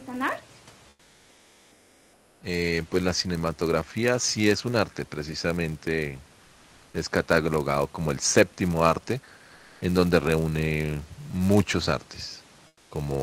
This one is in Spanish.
an art? Eh, pues la cinematografía sí es un arte, precisamente es catalogado como el séptimo arte, en donde reúne muchos artes, como